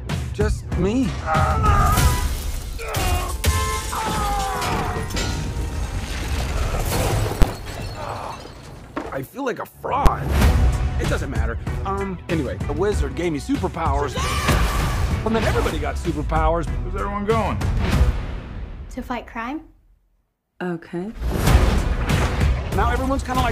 just me. Uh, I feel like a fraud. It doesn't matter. Um, anyway, the wizard gave me superpowers. And then everybody got superpowers. Where's everyone going? To fight crime? Okay. Now everyone's kind of like